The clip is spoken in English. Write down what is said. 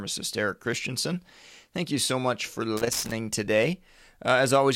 pharmacist Eric Christensen. Thank you so much for listening today. Uh, as always,